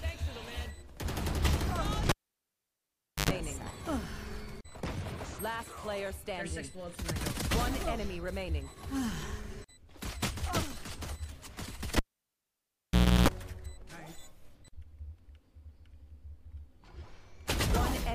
Thanks, remaining. Last player standing. There's six bullets in my one enemy remaining. One